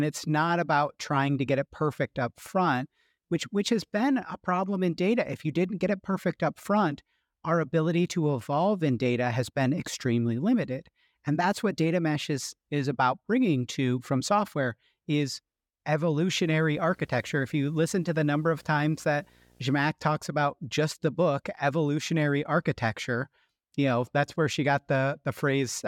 it's not about trying to get it perfect up front which which has been a problem in data if you didn't get it perfect up front our ability to evolve in data has been extremely limited and that's what data mesh is is about bringing to from software is evolutionary architecture. If you listen to the number of times that Zhamak talks about just the book, evolutionary architecture, you know, that's where she got the the phrase